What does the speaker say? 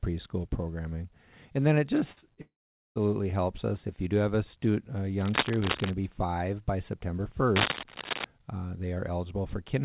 preschool programming and then it just it absolutely helps us if you do have a student a youngster who's going to be five by september 1st uh, they are eligible for